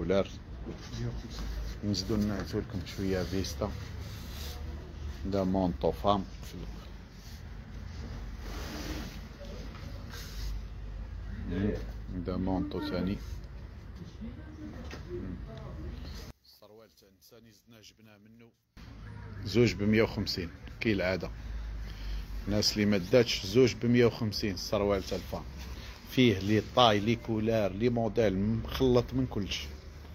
كولار نزيدو نعطيولكم شوية فيستا دا مونطو فام في إيه. دا مونطو تاني السروال تاع نساني زدناه جبناه منه زوج ب 150 كي العاده الناس اللي ما داتش زوج ب 150 السروال تاع الفان فيه لي طاي لي كولار لي موديل مخلط من كلش